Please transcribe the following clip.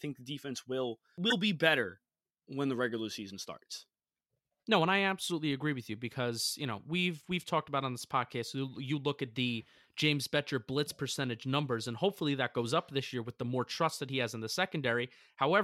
think the defense will will be better when the regular season starts. No, and I absolutely agree with you because you know we've we've talked about on this podcast. You, you look at the James Bettcher blitz percentage numbers, and hopefully that goes up this year with the more trust that he has in the secondary. However,